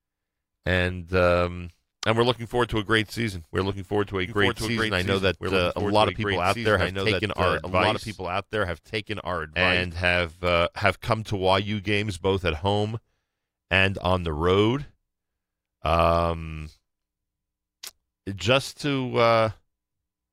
And. Um, and we're looking forward to a great season. We're looking forward to a great season. I know that uh, a lot of people out there have taken our advice and have uh, have come to YU games both at home and on the road, um, just to uh,